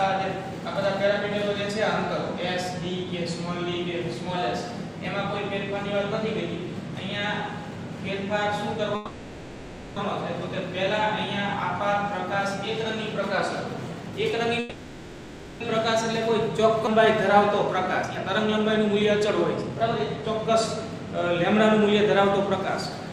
ચોક્કસ લંબાઈ ધરાવતો પ્રકાશ અહીંયા તરંગ લંબાઈનું મૂલ્ય અચળ હોય છે બરાબર ચોક્કસ લેમડાનું મૂલ્ય ધરાવતો પ્રકાશ